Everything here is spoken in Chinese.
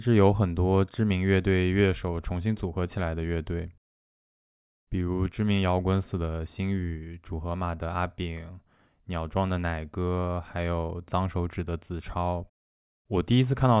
支有很多知名乐队乐手重新组合起来的乐队，比如知名摇滚死的星宇组合马的阿炳。鸟状的奶哥，还有脏手指的子超，我第一次看到